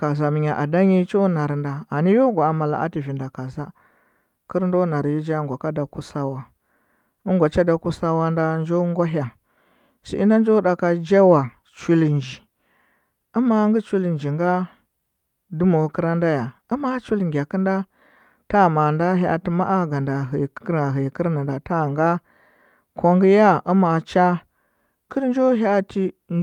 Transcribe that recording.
ka zamɚnya adanyi cho narnda anɚ yo gwaa malakɚ atɚ vinda kaza kɚr ndo narnyi jo ngwa kada kusa wa ɚngwa chada kusa wa nda, njo ngwahya jinga sɚinda njo da jawa chul nji mangɚ chul njenga? Dɚmo kranda ya? Ama chul ngya kɚnda? Ama nda hyaati maa ganda hɚya, ganda ghahɚya kɚmɚnda tanga? Kwangɚ ya ama cha kɚr njo hyaati